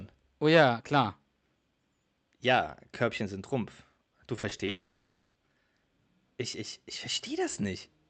schon. Oh ja, klar. Ja, Körbchen sind Trumpf. Du verstehst? Ich, ich, ich verstehe das nicht.